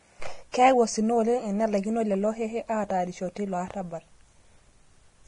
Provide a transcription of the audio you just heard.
Keyau osina oleng' enelaikino lelo Hehe ataarisho teilo arabal